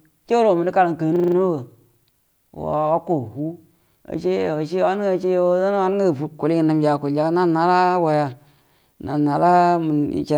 jaura watnəndə kalah kainawa ga wako fu’u, ace yu dam wanəngə kuliengə nhəmya akulja ga nal nula agoya,